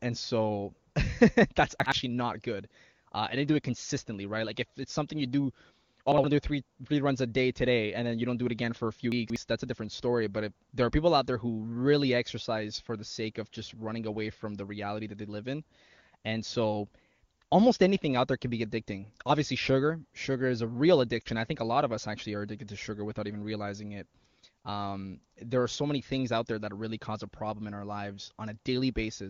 and so that's actually not good. Uh, and they do it consistently, right? Like if it's something you do, oh, I want to do three three runs a day today, and then you don't do it again for a few weeks, that's a different story. But if there are people out there who really exercise for the sake of just running away from the reality that they live in, and so almost anything out there can be addicting. Obviously, sugar. Sugar is a real addiction. I think a lot of us actually are addicted to sugar without even realizing it. Um, there are so many things out there that really cause a problem in our lives on a daily basis.